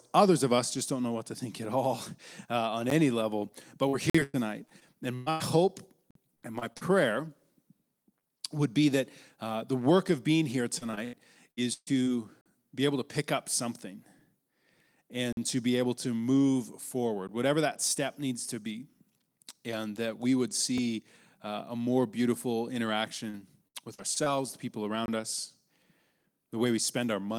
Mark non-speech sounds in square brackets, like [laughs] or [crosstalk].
others of us just don't know what to think at all [laughs] uh, on any level. But we're here tonight. And my hope and my prayer would be that uh, the work of being here tonight is to be able to pick up something and to be able to move forward, whatever that step needs to be, and that we would see uh, a more beautiful interaction with ourselves, the people around us, the way we spend our